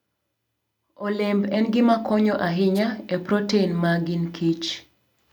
Olemb en gima konyo ahinya e protein ma gin kich.